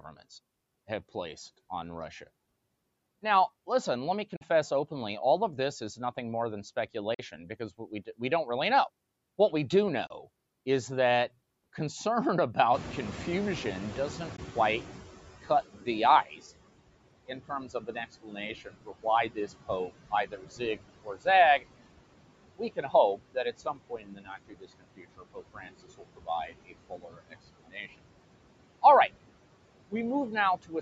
governments have placed on Russia. Now, listen, let me confess openly all of this is nothing more than speculation because we, do, we don't really know. What we do know is that concern about confusion doesn't quite cut the ice in terms of an explanation for why this pope either zigged or zagged we can hope that at some point in the not too distant future, Pope Francis will provide a fuller explanation. All right, we move now to a